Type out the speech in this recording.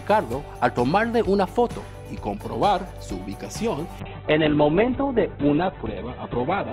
al tomarle una foto y comprobar su ubicación en el momento de una prueba aprobada,